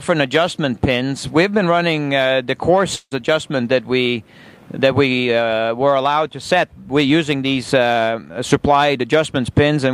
different adjustment pins. We've been running uh, the courses adjustment that we that we uh, were allowed to set. We're using these uh, supplied adjustments pins, and